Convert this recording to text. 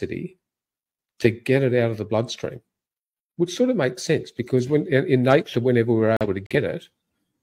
to get it out of the bloodstream, which sort of makes sense because when in nature, whenever we were able to get it,